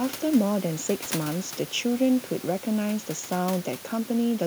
after more than six months the children could recognise the sounds that accompany the